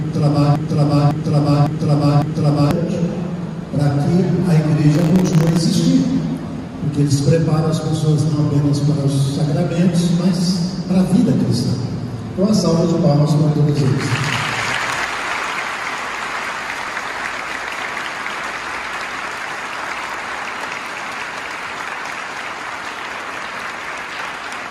importante para que a igreja continue existindo. Porque eles preparam as pessoas não apenas para os sacramentos, mas para a vida cristã. Então, a salva de palmas para todos eles.